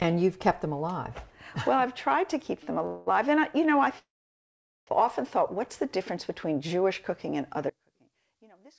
And you've kept them alive. Well, I've tried to keep them alive. And, I, you know, I have often thought, what's the difference between Jewish cooking and other food